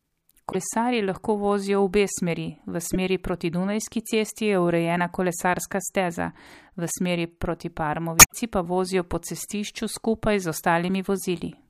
Kolesarji lahko vozijo v obe smeri, v smeri proti Dunajski cesti je urejena kolesarska steza, v smeri proti Parmovi ulici pa vozijo po cestišču skupaj z ostalimi vozili.